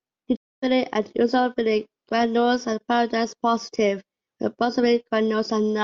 Neutrophilic and eosinophilic granules are peroxidase-positive, while basophilic granules are not.